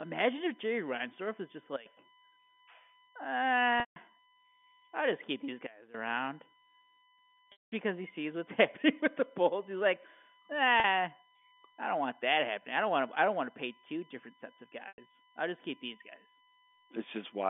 Imagine if Jerry Reinsdorf was just like, uh, I'll just keep these guys around. because he sees what's happening with the Bulls, he's like, ah, I don't want that happening. I don't want to. I don't want to pay two different sets of guys. I'll just keep these guys. It's just